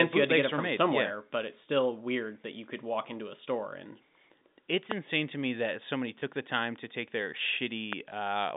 sense you had to get it from made. somewhere, yeah. but it's still weird that you could walk into a store and. It's insane to me that somebody took the time to take their shitty, uh,